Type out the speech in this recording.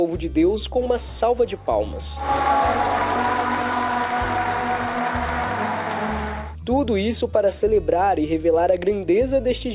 povo de Deus com uma salva de palmas. Tudo isso para celebrar e revelar a grandeza deste